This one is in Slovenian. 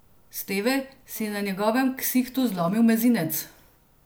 Steve si je na njegovem ksihtu zlomil mezinec.